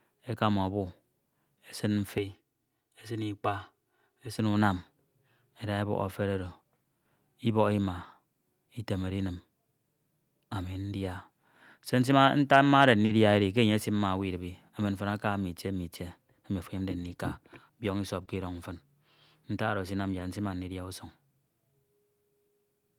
ekama ọbu, esin mfi, esin Ikpa, esin unam eda ebọk efere oro, Ibọk Ima, Itemede Inim ami ndia. Ntak mmade ndidia edi ke enye esimumum owu idibi, emen fin aka mm’Itie mm’Itie emi ofo eyemde ndika biọñ Isọpke Idọñ fin ntak oro anam yak nsima ndidia usuñ.